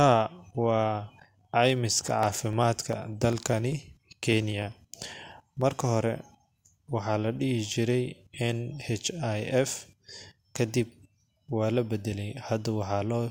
waa ceymiska caafimaadka dalkani kenya ,marka hore waxaa la dhihi jiray NHIF kadib waa la baddaley hada waxaa loo